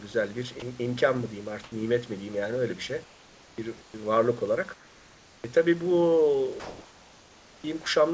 güzel bir im- imkan mı diyeyim artık nimet mi diyeyim yani öyle bir şey bir bir varlık olarak. E tabii bu giyim kuşamda